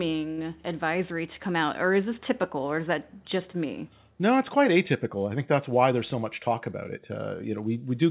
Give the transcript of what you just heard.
advisory to come out, or is this typical, or is that just me? No, it's quite atypical. I think that's why there's so much talk about it. Uh, you know, we, we do